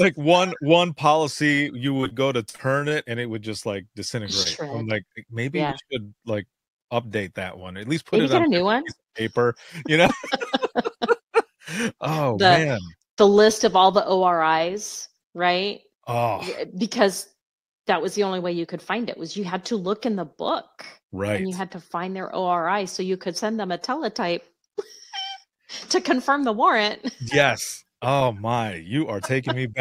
like one one policy you would go to turn it and it would just like disintegrate. Shred. I'm like maybe yeah. we should like update that one. At least put maybe it on a new one. Paper, you know. oh the, man. The list of all the ORIs, right? Oh. Because that was the only way you could find it was you had to look in the book right and you had to find their ori so you could send them a teletype to confirm the warrant yes oh my you are taking me